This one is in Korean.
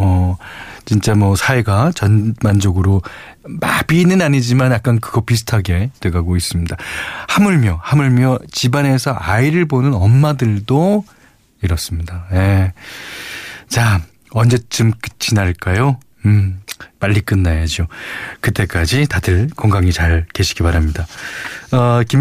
어, 진짜 뭐 사회가 전반적으로 마비는 아니지만 약간 그거 비슷하게 돼가고 있습니다. 하물며 하물며 집안에서 아이를 보는 엄마들도 이렇습니다. 예. 자 언제쯤 끝이 날까요? 음 빨리 끝나야죠. 그때까지 다들 건강히 잘 계시기 바랍니다. 어,